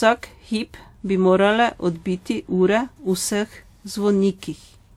Vsak hip bi morale odbiti ure v vseh zvonikih.